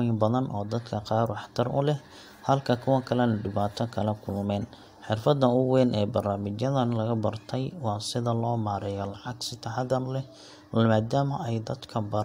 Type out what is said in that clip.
badan oo dadka qaar waxtar u leh, halka kuwa kalena dhibaato kala kulmeen. Xirfadda ugu weyn ee barnaamijyadan laga bartay waa sida loo maareeyo lacag si taxadar leh, maadaama ay dadka